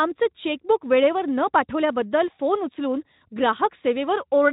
आमचं चेकबुक वेळेवर न पाठवल्याबद्दल फोन उचलून ग्राहक सेवेवर